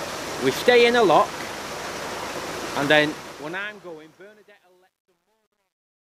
We stay in a lock and then when I'm going Bernadette will let some more water through